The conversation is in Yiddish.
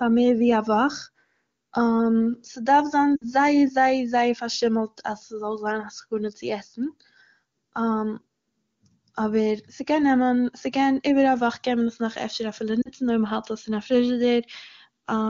פאר מער ווי א וואך, ס'דארף זיין זייער זייער זייער פארשימלט אז ס'זאל זיין א סכנה צו עסן, אבער ס'קען נעמען, ס'קען איבער א וואך קען מען עס נאך אפשר אפילו נוצן אויב מ'האלט עס אין א פרידשעדער